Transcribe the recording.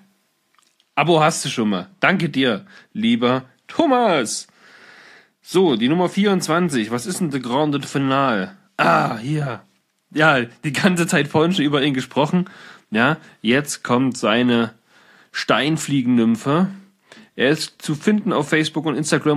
Abo hast du schon mal. Danke dir, lieber Thomas. So, die Nummer 24. Was ist denn The Grand Finale? Ah, hier. Ja, die ganze Zeit vorhin schon über ihn gesprochen. Ja, jetzt kommt seine Steinfliegennymphe. Er ist zu finden auf Facebook und Instagram